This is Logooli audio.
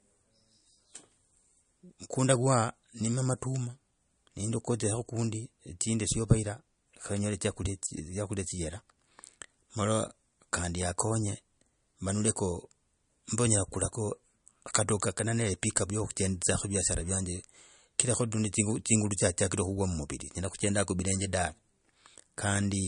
mgumda gwa nime matuma, nendi ukutsia kundi, tsindi suva yira ko enyole dzyo kulia dzi, dzia kulia kuyora, maa kandi yakonye, ndoleku, nomba nyela kukulako kaduka kanenne, pickup ya kuchendidzako biashaya vyanjakira ko, zingulu, zingulu tsiachachire khuuwa mumbili, nyola kuchenda khuvilenje dawe, khandi